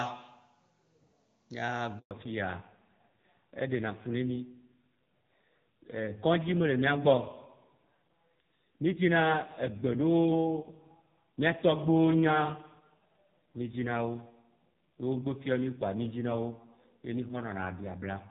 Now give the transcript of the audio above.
mìa fiya, eɖe na fu ne mì, kɔ̃dzi me le mìa gbɔ. Mì dzina egbe ɖewo mìa tɔgbuiwo nya, mì dzina wo, wo gbe fiɔ mì kpoa mì dzina wo ye mì xɔ nɔna abia blam.